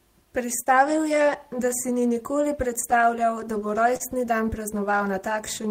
Pristavil je, da si ni nikoli predstavljal, da bo rojstni dan praznoval na takšen